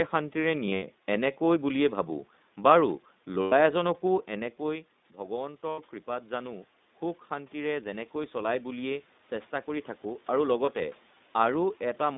শান্তিৰে নিয়ে এনেকৈ বুলিয়ে ভাবোঁ বাৰু ল'ৰা এজনকো এনেকৈ ভগৱন্তৰ কৃপাত জানো সুখ-শান্তিৰে যেনেকৈ চলাই বুলিয়ে চেষ্টা কৰি থাকোঁ আৰু লগতে আৰু এটা